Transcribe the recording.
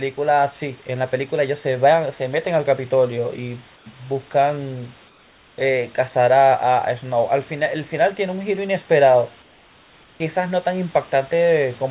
película, sí, en la película ellos se van, se meten al Capitolio y buscan eh, cazar a, a Snow. Al final, el final tiene un giro inesperado Quizás no tan impactante como